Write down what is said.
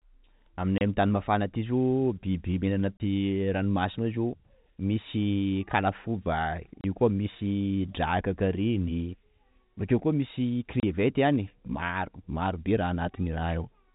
Aminay amy tany mafana aty zio, biby mihaina anaty ranomasina ao zio, misy kalafoba, io koa misy drakaka reny, bokeo koa misy crevette any ai, maro maro be raha anatiny raha io ao.